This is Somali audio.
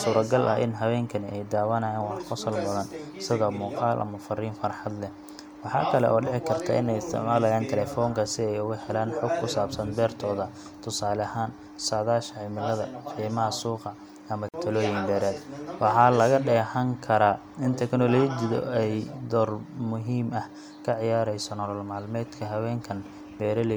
suuragal ah in haweenkani ay daawanayaan wax qosol badan sida muuqaal ama fariin farxad leh. Waxaa kale oo dhici karta in ay isticmaalayaan taleefanka si ay uga helaan xog ku saabsan beertooda—tusaale ahaan, saadaasha cimilada, qiimaha suuqa, ama talooyin beereed. Waxaa laga dheehan karaa in teknoolojiyadu ay door muhiim ah ka ciyaarayso nolol maalmeedka haweenkan beeraleyda